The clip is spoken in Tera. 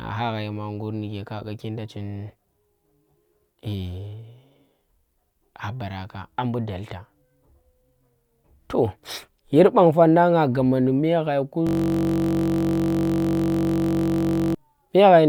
nga hagha yama ngur ndike ka kakinda chin eee abaraka a a mbu delta. Toh yir bang fannang nga gama nu mee gha ku mee ghai